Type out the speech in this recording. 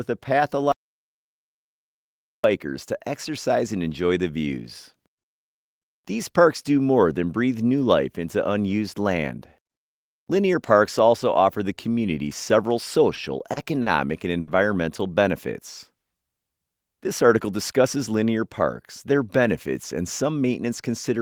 with a path allowing bikers to exercise and enjoy the views. These parks do more than breathe new life into unused land. Linear parks also offer the community several social, economic, and environmental benefits. This article discusses linear parks, their benefits, and some maintenance